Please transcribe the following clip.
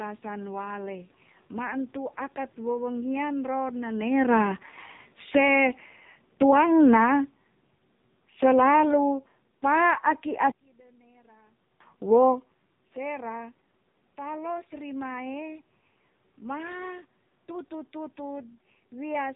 unkelasan wale. maan tu akat wewengian ro nenera. se tuang na selalu pa aki aki de nera. wo sera talos rimae, ma tutut tutut wia